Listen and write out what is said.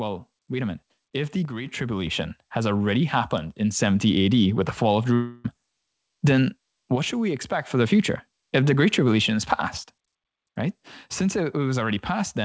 well, wait a minute, if the Great Tribulation has already happened in 70 AD with the fall of Jerusalem, then what should we expect for the future if the Great Tribulation is past? Right? Since it was already past, then our